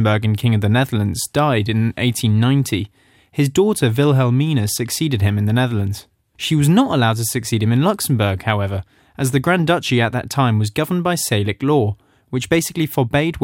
and King of the Netherlands, died in 1890, his daughter Wilhelmina succeeded him in the Netherlands. She was not allowed to succeed him in Luxembourg, however, as the Grand Duchy at that time was governed by Salic law, which basically forbade